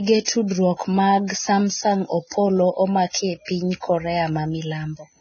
gige tudruok mag Samsung Opolo omaki e piny Korea ma milambo